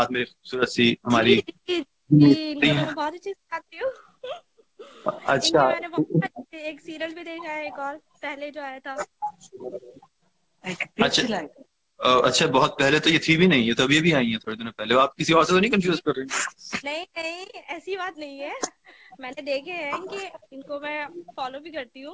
साथ में खूबसूरत सी हमारी जी, जी, जी, जी, जी, जी, जी, जी, बहुत अच्छी से हूँ अच्छा मैंने एक सीरियल भी देखा है एक और पहले जो आया था अच्छा अच्छा बहुत पहले तो ये थी भी नहीं है तो अभी भी आई है थोड़े दिनों पहले आप किसी और से तो नहीं कंफ्यूज कर रही नहीं नहीं ऐसी बात नहीं है मैंने देखे हैं कि इनको मैं फॉलो भी करती हूँ